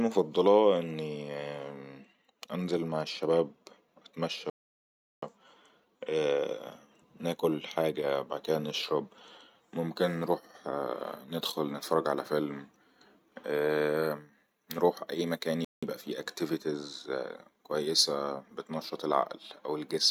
المفضلةاءءءم أني أنزل مع الشباب، اتمشى، ناكل حاجة، بعدها نشرب ممكن نروحععع ندخل نتفرج على فلم ءءء نروح أي مكان يبأى فيه اكتيفتيز كويسة بتنشط العقل أو الجسم